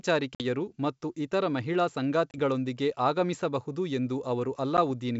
ಪರಿಚಾರಿಕೆಯರು ಮತ್ತು ಇತರ ಮಹಿಳಾ ಸಂಗಾತಿಗಳೊಂದಿಗೆ ಆಗಮಿಸಬಹುದು ಎಂದು ಅವರು ಅಲಾವುದ್ದೀನ್